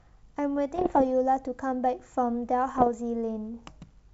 I Am waiting For Eulah to Come Back from Dalhousie Lane